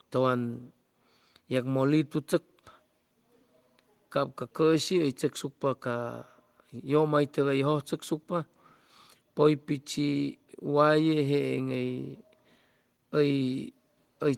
tʉwan yag molitu tzʉcpa cap ca cʉshi hʉy tzʉcsucpa ca yʉmaytʉgay jʉjchʉcsucpa pʉy pichi waye en hʉy